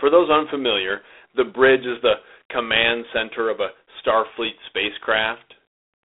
For those unfamiliar, the bridge is the command center of a Starfleet spacecraft.